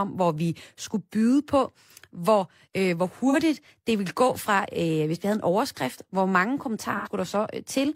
om, hvor vi skulle byde på, hvor, øh, hvor hurtigt det ville gå fra, øh, hvis vi havde en overskrift, hvor mange kommentarer skulle der så øh, til,